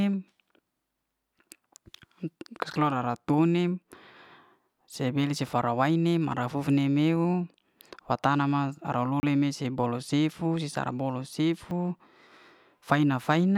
nem kas kaluar rarat to nem se bi se fara wai nem ara fuf ne meiuw wata'tanah ma aro'lole cef bo'lo sifu si sara bo'lo sifu fai'na- fai'na